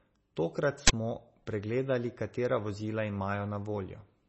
Tokrat smo pregledali, katera vozila imajo na voljo.